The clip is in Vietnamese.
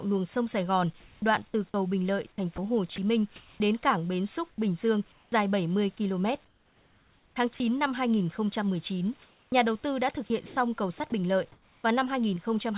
luồng sông Sài Gòn đoạn từ cầu Bình Lợi thành phố Hồ Chí Minh đến cảng Bến Xúc Bình Dương dài 70 km. Tháng 9 năm 2019, nhà đầu tư đã thực hiện xong cầu sắt Bình Lợi và năm 2020